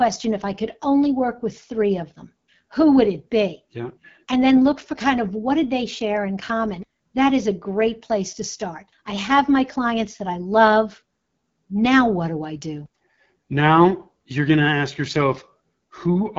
question if I could only work with three of them, who would it be? Yeah. And then look for kind of what did they share in common that is a great place to start. I have my clients that I love. Now, what do I do? Now, you're going to ask yourself, who